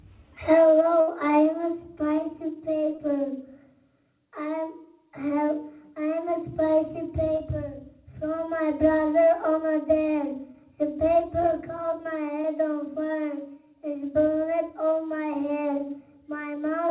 Hello, I'm a spicy paper. I'm hel I'm a spicy paper from my brother on a dare. The paper caught my head on fire. It burned on my head. My mouth